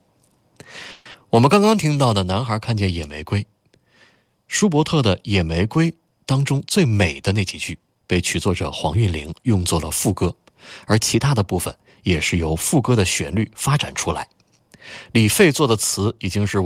我们刚刚听到的“男孩看见野玫瑰”，舒伯特的《野玫瑰》当中最美的那几句，被曲作者黄韵玲用作了副歌，而其他的部分也是由副歌的旋律发展出来。李费做的词已经是